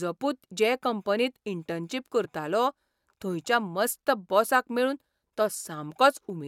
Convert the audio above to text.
पूत जे कंपनींत इंटर्नशीप करतालो थंयच्या मस्त बॉसाक मेळून तो सामकोच उमेदी